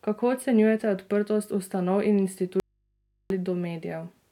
Kako ocenjujete odprtost ustanov in institucij do medijev?